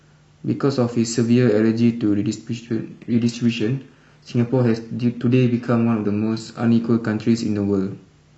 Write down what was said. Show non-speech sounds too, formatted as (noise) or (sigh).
because of his severe allergy to redistribution redistribution Singapore has (unintelligible) today become one of the most unequal countries in the world